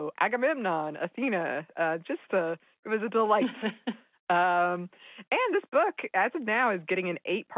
Agamemnon, Athena. Uh, just a, uh, it was a delight. um, and this book, as of now, is getting an eight